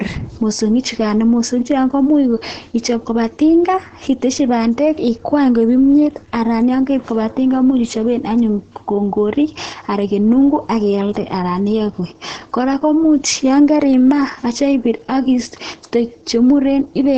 iip kopa tinga akituye ak pandek ikwany myet akichape kongorik ana ipir ako